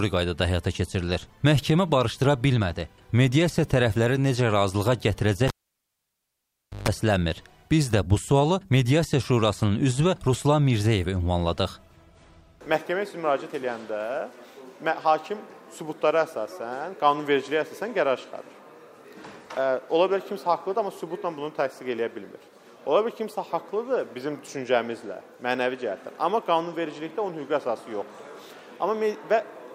qaydada həyata keçirilir. Məhkəmə barışdıra bilmədi. Mediasiya tərəfləri necə razılığa gətirəcək səslənmir. Biz də bu sualı Mediasiya Şurasının üzvü Ruslan Mirzəyevə ünvanladıq. Məhkəmə üçün müraciət edəndə hakim sübutlara əsasən, qanunvericiliyə əsasən qərar çıxarır. Ola bilər kimsə haqlıdır, amma sübutla bunu təsdiq edə bilmir. Ola bir kimsə haqlıdır bizim düşüncəmizlə, mənəvi cəhətdən. Amma qanunvericilikdə onun hüquqi əsası yoxdur. Amma və